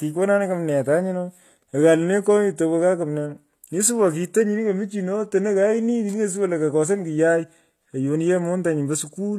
kikonani kumnee. Isuwa kito nyinu komichino tono kaini. tini kesuwa lo kokosan kiyai. keyoni montanyi ombo skui